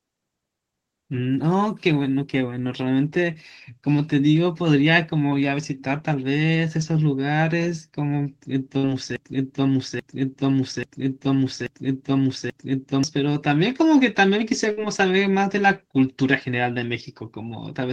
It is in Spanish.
Mm, Oh, qué bueno, qué bueno. Realmente, como te digo, podría como ya visitar tal vez esos lugares, como eh, los museos, pero también como que también quisiera como saber más de la cultura general de México, como tal vez